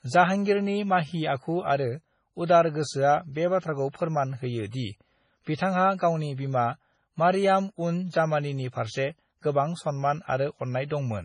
जाहांगीरनि माही आखु आरो उदार गोसोआ बे बाथ्राखौ फोरमान होयो दि बिथांहा गावनि बिमा मरियाम-उज-जामानीनि फारसे गोबां सन्मान आरो अन्नाय दंमोन।